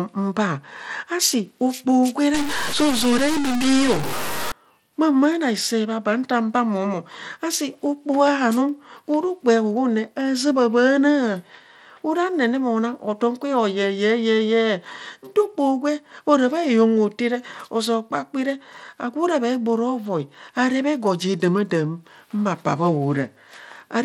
mbaa asi okpohu gwere so zọọ ra abibii o, bha bhanaa bha baa nta baa mon asi okpoho anum gwo ra okpoho ehuhun ne hazaa bha bhaanaa ora nene mo nang hoton kwe ho yeyeyeyee, nto okpoho gwe ora bheyong hotere ozoo kpapii re agwo ara bhe gbee aro vai areb ego ja damaadam ma paa bha ohora